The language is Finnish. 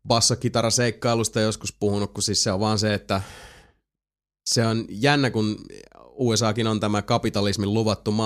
bassakitaraseikkailusta joskus puhunut, kun siis se on vaan se, että se on jännä, kun USAkin on tämä kapitalismin luvattu maa,